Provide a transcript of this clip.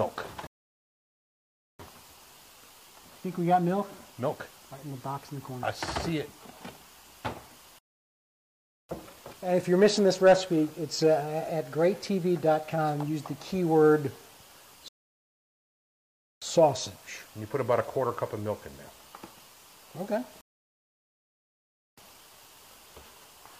milk. Think we got milk? Milk. Right in the box in the corner. I see it. And if you're missing this recipe, it's uh, at gratetv.com. Use the keyword sausage. And you put about a quarter cup of milk in there. Okay.